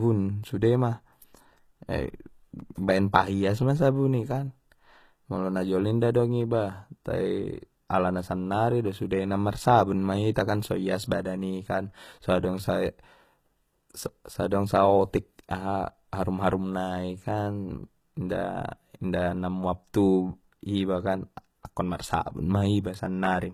sabun sudema baen pahias ma sabun i kan molo najolo inda dong i ba tai alana sannari dei sudena marsabun ma itakaa so ias badan i kan so adong saotik aha harum harumna i kan inda inda na muap tu hiba akkon marsabun ma iba sannari